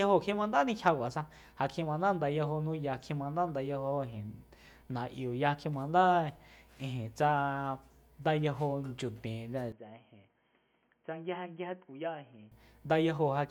dayajo kjimandani kjiakuasa ja kjimanda ndayajo nuya ja kjimandá ndayajo na'yuya kjimandá ijin tsa ndayajo nchyutjin tse'e ijin tse'e nguijenguije tkuya ijin ndayajo ja